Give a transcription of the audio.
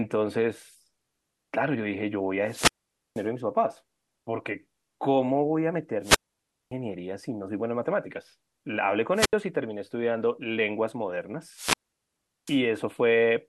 Entonces, claro, yo dije, yo voy a de mis papás, porque ¿cómo voy a meterme ingeniería si no soy bueno en matemáticas? La- Hablé con ellos y terminé estudiando lenguas modernas eso fue